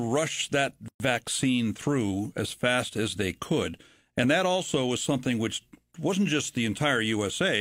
rush that vaccine through as fast as they could. And that also was something which wasn't just the entire USA,